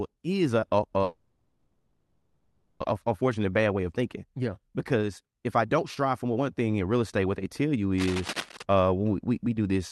is a, a, a, a bad way of thinking. Yeah. Because if I don't strive for more, one thing in real estate, what they tell you is, uh, we, we, we do this